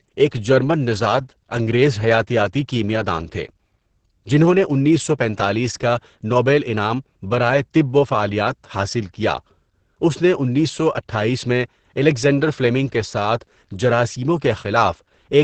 ایک ضرمن نژاد انگریز حیاتیاتی کیمیاءدان تھے جنھوں نے انیس سو پینتالیس کا نوبل انعام برائے طب و فعلیات حاصل کیا اسنے انیس سو اٹھایس میں الیگزنڈر فلیمنگ کے ساتھ جراثیموں کے خلاف ایک